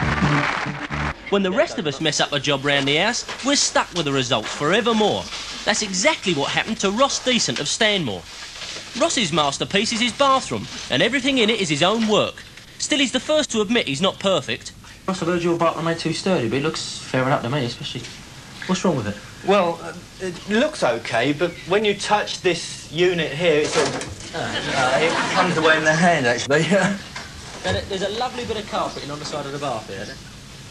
When the rest of us mess up a job round the house, we're stuck with the results forevermore. That's exactly what happened to Ross Decent of Stanmore. Ross's masterpiece is his bathroom, and everything in it is his own work. Still, he's the first to admit he's not perfect. Ross, I've heard your bathroom ain't too sturdy, but it looks fair enough to me, especially. What's wrong with it? Well, uh, it looks okay, but when you touch this unit here, it's all... Uh, uh it comes away in the hand, actually. There's a lovely bit of carpeting on the side of the bath here.